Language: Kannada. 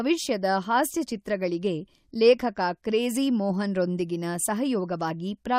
ಭವಿಷ್ಯದ ಹಾಸ್ಯ ಚಿತ್ರಗಳಿಗೆ ಲೇಖಕ ಕ್ರೇಜಿ ಮೋಹನ್‌ರೊಂದಿಗಿನ ಸಹಯೋಗವಾಗಿ